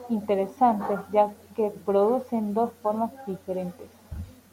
interesantes ya que se producen dos formas diferentes.